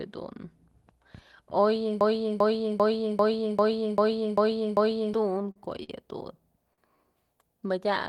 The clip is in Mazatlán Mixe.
jedun oyë jadun ko'o yëdun madyakëp